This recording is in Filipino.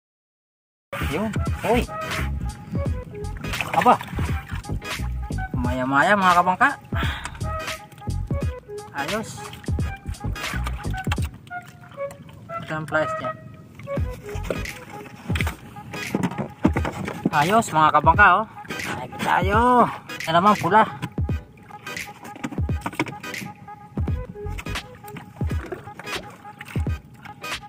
yun uy aba maya-maya mga kabangka ayos ito ang price niya ayos mga kabangka oh ayos tayo naman pula